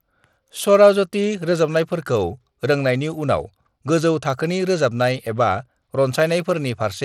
स्वराजती रोजाबनायफोरखौ रोंनायनि उनाव गोजौ थाखोनि रोजाबनाय एबा रनसायनायफोरनि फारसे